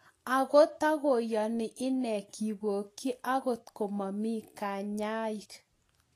Ago takoyanii inee kipokyii angot komamii kanyaik